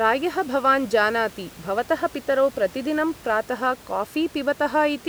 प्रायः भवान् जानाति भवतः पितरौ प्रतिदिनं प्रातः काफीं पिबतःइति?